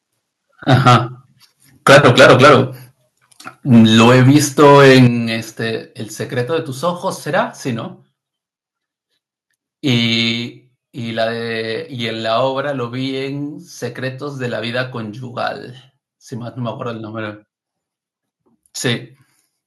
Ajá. Claro, claro, claro. Lo he visto en este El secreto de tus ojos, ¿será? Sí, ¿no? Y, y, la de, y en la obra lo vi en Secretos de la Vida Conyugal, si más no me acuerdo el nombre. Sí,